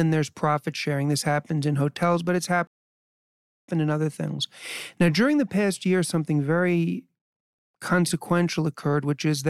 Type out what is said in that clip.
then there's profit sharing. This happens in hotels, but it's happened in other things. Now, during the past year, something very consequential occurred, which is